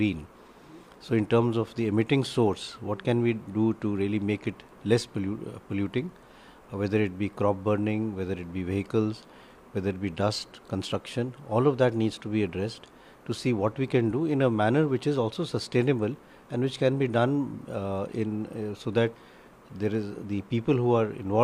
green. So in terms of the emitting source, what can we do to really make it less pollu- uh, polluting, uh, whether it be crop burning, whether it be vehicles, whether it be dust, construction, all of that needs to be addressed to see what we can do in a manner which is also sustainable and which can be done uh, in uh, so that there is the people who are involved